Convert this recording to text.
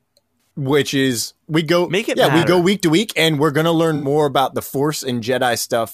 which is we go make it yeah matter. we go week to week, and we're going to learn more about the Force and Jedi stuff